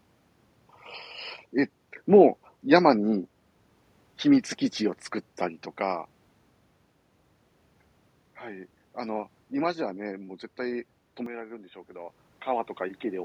え、もう山に秘密基地を作ったりとか、はい。あの、今じゃね、もう絶対止められるんでしょうけど、川とか池で